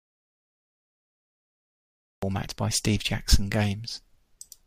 format by Steve Jackson Games.